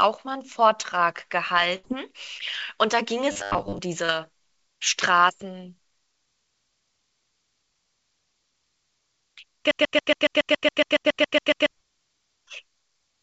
auch mal einen Vortrag gehalten. Und da ging es auch um diese Straßen.